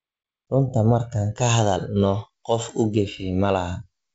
Runta marka kahadhal nox qof uugafe malaxan.